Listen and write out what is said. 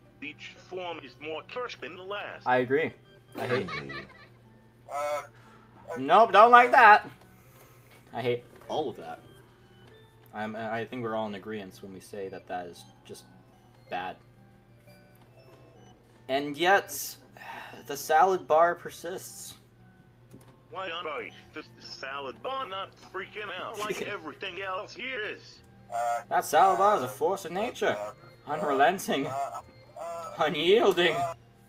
each form is more cursed than the last. I agree. I hate uh, uh, Nope, don't like that. I hate all of that. I'm, I think we're all in agreement when we say that that is just bad. And yet, the salad bar persists. Why on earth does the salad bar not freaking out like everything else here is? That salad bar is a force of nature. Unrelenting. Unyielding.